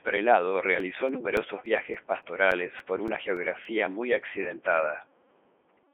prelado realizó numerosos viajes pastorales por una geografía muy accidentada.